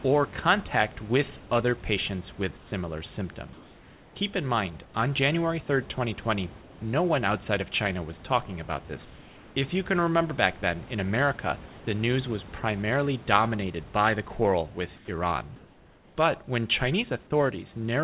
or contact with other patients with similar symptoms. Keep in mind, on January 3, 2020, no one outside of China was talking about this. If you can remember back then, in America, the news was primarily dominated by the quarrel with Iran. But when Chinese authorities narrowed